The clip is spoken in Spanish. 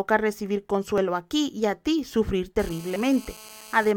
toca recibir consuelo aquí y a ti sufrir terriblemente. Además